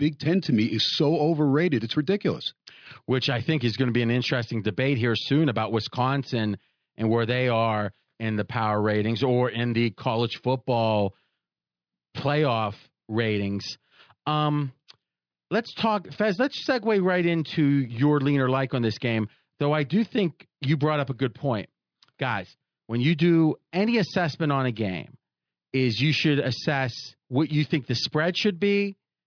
Big Ten to me is so overrated. It's ridiculous. Which I think is going to be an interesting debate here soon about Wisconsin and where they are in the power ratings or in the college football playoff ratings. Um, let's talk, Fez, let's segue right into your leaner like on this game. Though I do think you brought up a good point guys, when you do any assessment on a game, is you should assess what you think the spread should be,